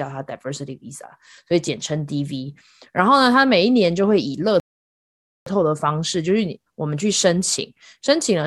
叫它 Diversity Visa，所以简称 D V。然后呢，它。每一年就会以乐透的方式，就是你我们去申请，申请了